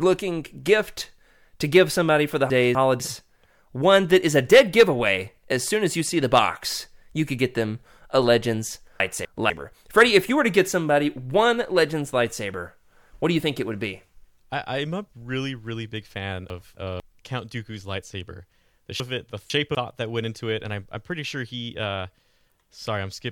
looking gift to give somebody for the holidays, one that is a dead giveaway as soon as you see the box, you could get them a Legends lightsaber. Freddie, if you were to get somebody one Legends lightsaber, what do you think it would be? I, am a really, really big fan of Count Dooku's lightsaber. The shape of it, the thought that went into it, and I'm, I'm pretty sure he. Uh, sorry, I'm skipping